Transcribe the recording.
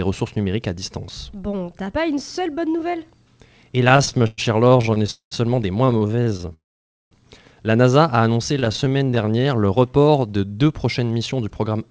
ressources numériques à distance. Bon, t'as pas une seule bonne nouvelle Hélas, ma chère Laure, j'en ai seulement des moins mauvaises. La NASA a annoncé la semaine dernière le report de deux prochaines missions du programme